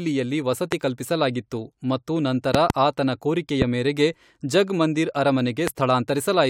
ಹವೇಲಿಯಲ್ಲಿ ವಸತಿ ಕಲ್ಪಿಸಲಾಗಿತ್ತು ಮತ್ತು ನಂತರ ಆತನ ಕೋರಿಕೆಯ ಮೇರೆಗೆ ಜಗ್ ಮಂದಿರ್ ಅರಮನೆಗೆ ಸ್ಥಳಾಂತರಿಸಲಾಯಿತು.